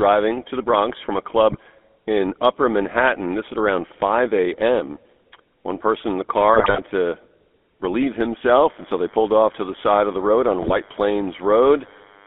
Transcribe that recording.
driving to the Bronx from a club in Upper Manhattan. This at around 5 a.m. One person in the car had to relieve himself, and so they pulled off to the side of the road on White Plains Road.